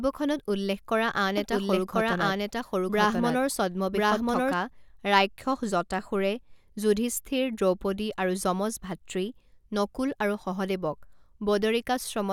উল্লেখ কৰা আন এটা সৰু ঘটনাত, ব্ৰাহ্মণৰ ছদ্মবেশত থকা ৰাক্ষস জটাসুৰে যুধিষ্ঠিৰ, দ্ৰৌপদী আৰু যমজ ভাতৃ নকুল আৰু সহদেৱক বদৰিকাশ্ৰমত